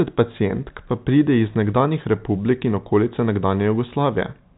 pacientk pa pride iz nekdanjih republik in okolice nekdanje Jugoslavije.